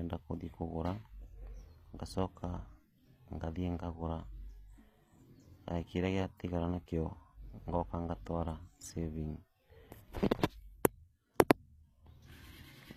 kũthi kũgũra, ngacoka ngathii ngagũra na kĩrĩa gĩatigara nakĩo ngoka ngatwara saving.